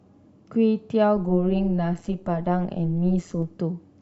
Kwetiau Goreng Nasi Padang and Mee Soto